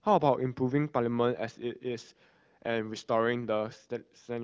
how about improving Parliament as it is and restoring the